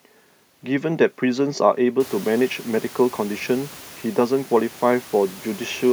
given that prisons are able to manage medical condition he doesn't qualify for judicial